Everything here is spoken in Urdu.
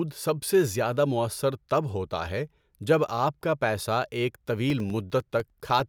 سب سے زیادہ مؤثر تب ہوتا ہے جب آپ کا پیسہ ایک طویل مدت تک کھاتے